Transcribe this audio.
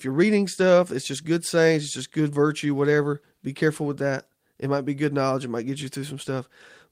you're reading stuff, it's just good sayings, it's just good virtue, whatever. Be careful with that. It might be good knowledge, it might get you through some stuff,